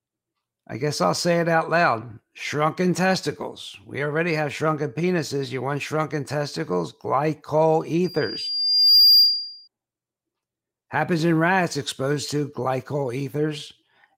I guess I'll say it out loud. Shrunken testicles. We already have shrunken penises. You want shrunken testicles? Glycol ethers. Happens in rats exposed to glycol ethers,